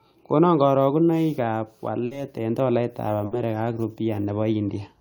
Konon karogunoikap walet eng' tolaitap amerika ak rupia ne po india